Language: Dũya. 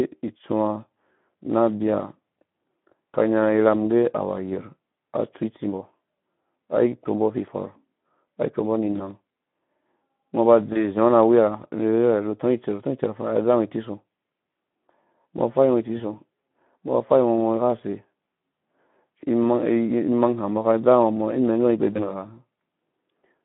itsuwa na abia aka nyai irham age awu ayer atsu itsimbɔ ai kpɔmbɔ ififɔrh aikpombɔ ininang ungo uba udze uziɔ na awiya irhirhe nu utɔ itser, ungɔ utɔ itser ufɛɛ azango itikisong? Umbo afai itikisong? Umbɔ aba afai ngo, ungo ugha use? Imang ha umbo aka idzango umɔ irhegge igoi ubingha?